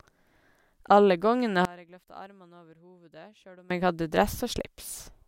Alle gongene har eg løfta armane over hovudet, sjølv om eg hadde dress og slips.